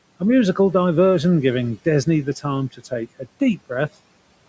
A musical diversion giving Desney the time to take a deep breath